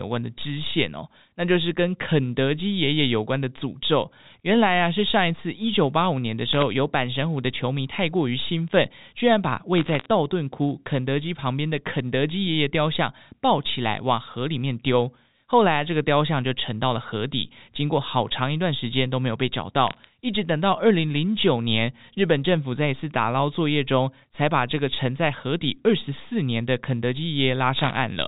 有关的支线哦，那就是跟肯德基爷爷有关的诅咒。原来啊，是上一次一九八五年的时候，有阪神虎的球迷太过于兴奋，居然把位在道顿窟肯德基旁边的肯德基爷爷雕像抱起来往河里面丢。后来，这个雕像就沉到了河底，经过好长一段时间都没有被找到，一直等到二零零九年，日本政府在一次打捞作业中，才把这个沉在河底二十四年的肯德基爷爷拉上岸了，